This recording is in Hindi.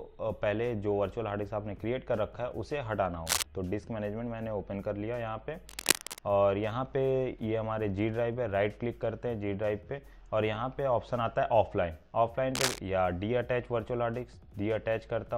पहले जो वर्चुअल हार्ड डिस्क आपने क्रिएट कर रखा है उसे हटाना होगा तो डिस्क मैनेजमेंट मैंने ओपन कर लिया यहाँ पे और यहाँ पे ये यह हमारे जी ड्राइव है राइट क्लिक करते हैं जी ड्राइव पे और यहाँ पे ऑप्शन आता है ऑफलाइन ऑफलाइन पे या detach virtual hard disk detach करता